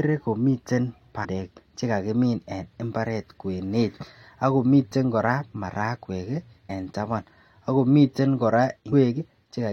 komiten bandek chekakimin en imbaret kwenet akomiten koraa marakwek en taban akomiten koraa ingwek